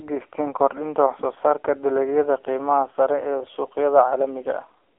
geysataa kordhinta wax soo saarka dalagyada qiimaha sarreeya ee suuqyada caalamiga ah.